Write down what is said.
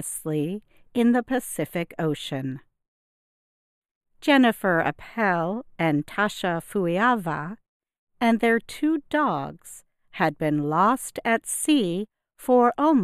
aimlessly in the Pacific Ocean. Jennifer Appel and Tasha Fuiava and their two dogs had been lost at sea for